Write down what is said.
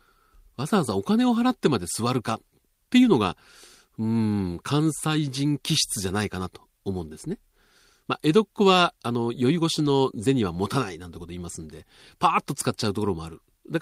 わざわざお金を払ってまで座るかっていうのがうん関西人気質じゃないかなと思うんですね。まあ、江戸っ子はあの酔い越しの銭は持たないなんてこと言いますんでパーッと使っちゃうところもあるだ